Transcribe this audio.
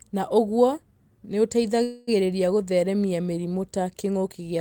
Na ũguo nĩũteithagĩrĩria gũtheremia mĩrimũ ta kĩng'ũki gĩa